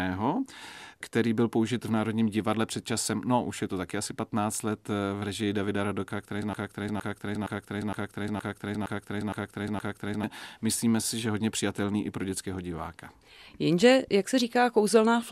Spurného který byl použit v Národním divadle před časem, no už je to taky asi 15 let eh, v režii Davida Radoka, který nám myslíme si, že hodně přijatelný i pro dětského diváka. Jenže, jak se říká, kouzelná